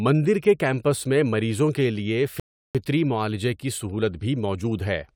مندر کے کیمپس میں مریضوں کے لیے فطری معالجہ کی سہولت بھی موجود ہے۔